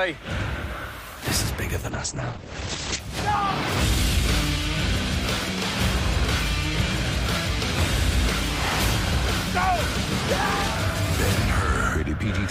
This is bigger than us now. No! Ben-Hur, rated